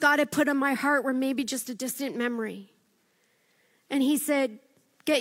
God had put on my heart were maybe just a distant memory. And He said, get